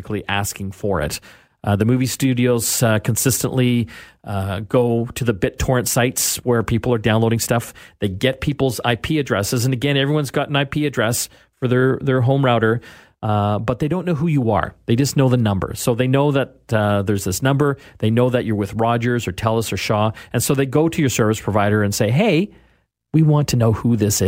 asking for it. Uh, the movie studios uh, consistently uh, go to the BitTorrent sites where people are downloading stuff. They get people's IP addresses, and again, everyone's got an IP address for their their home router. Uh, but they don't know who you are. They just know the number. So they know that uh, there's this number. They know that you're with Rogers or Telus or Shaw. And so they go to your service provider and say, hey, we want to know who this